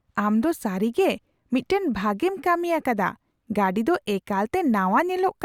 ᱟᱢ ᱫᱚ ᱥᱟᱹᱨᱤᱜᱮ ᱢᱤᱫᱴᱟᱝ ᱵᱷᱟᱜᱮᱢ ᱠᱟᱹᱢᱤᱭᱟᱠᱟᱫᱟ ᱾ ᱜᱟᱹᱰᱤ ᱫᱚ ᱮᱠᱟᱞᱛᱮ ᱱᱟᱣᱟ ᱧᱮᱞᱚᱜ